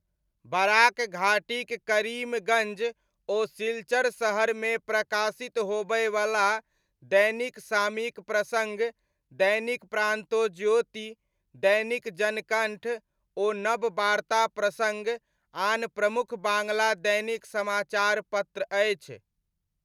Barack घाटीक करीमगञ्ज ओ सिलचर शहरमे प्रकाशित होबयवला दैनिक सामयिक प्रसङ्ग, दैनिक प्रान्तोज्योति, दैनिक जनकण्ठ ओ नबबार्ता प्रसङ्ग आन प्रमुख बाङ्ग्ला दैनिक समाचार पत्र अछि।